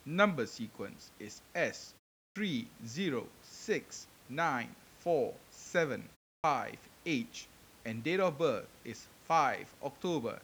number sequence is S three zero six nine four seven five H and date of birth is five October